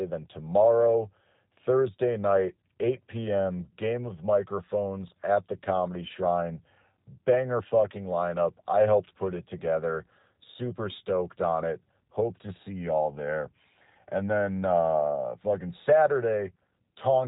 then tomorrow, Thursday night, 8 p.m., game of microphones at the Comedy Shrine. Banger fucking lineup. I helped put it together. Super stoked on it. Hope to see y'all there. And then uh, fucking Saturday, Tonk